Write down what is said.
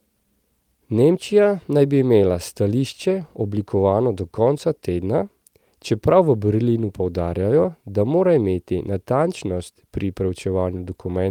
Nemčija naj bi imela stališče oblikovano do konca tedna, čeprav v Berlinu poudarjajo, da mora imeti natančnost pri preučevanju dokumentov